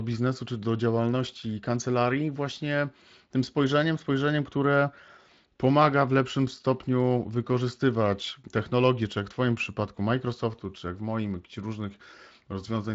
biznesu czy do działalności kancelarii właśnie tym spojrzeniem, spojrzeniem, które pomaga w lepszym stopniu wykorzystywać technologie, czy jak w Twoim przypadku Microsoftu, czy jak w moim, jakichś różnych rozwiązań